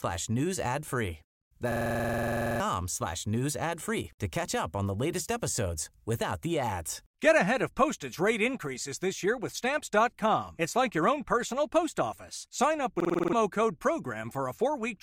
slash news ad free. That's amazon.com slash news ad free to catch up on the latest episodes without the ads. Get ahead of postage rate increases this year with stamps.com. It's like your own personal post office. Sign up with promo code PROGRAM for a four week